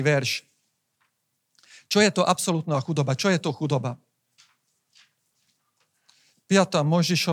verš. Čo je to absolútna chudoba? Čo je to chudoba? 5. Mojžišova,